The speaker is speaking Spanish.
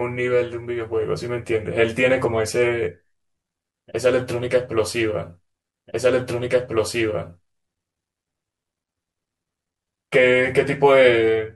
un nivel de un videojuego, ¿sí me entiendes? Él tiene como ese, esa electrónica explosiva. ¿Qué, qué tipo de,